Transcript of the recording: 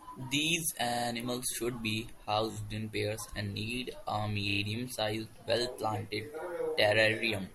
These animals should be housed in pairs and need a medium-sized, well planted terrarium.